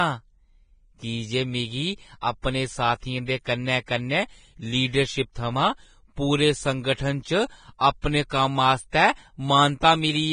आं की जे मिगी अपने साथियें दे कन्नै-कन्नै लीडरशिप थमां पूरे संगठन च अपने कम्मै आस्तै मानता मिली